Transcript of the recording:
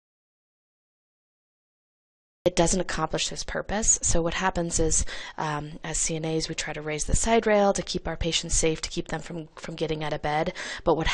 it doesn't accomplish this purpose. So, what happens is, um, as CNAs, we try to raise the side rail to keep our patients safe, to keep them from, from getting out of bed. But what